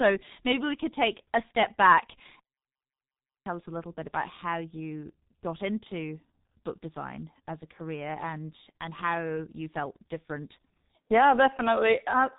So maybe we could take a step back. Tell us a little bit about how you got into book design as a career and and how you felt different. Yeah, definitely. Uh,